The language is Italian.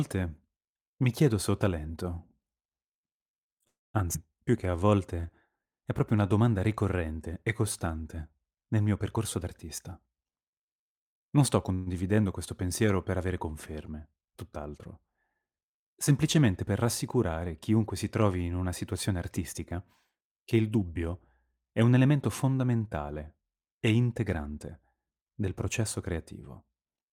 volte mi chiedo se ho talento. Anzi, più che a volte, è proprio una domanda ricorrente e costante nel mio percorso d'artista. Non sto condividendo questo pensiero per avere conferme, tutt'altro. Semplicemente per rassicurare chiunque si trovi in una situazione artistica che il dubbio è un elemento fondamentale e integrante del processo creativo.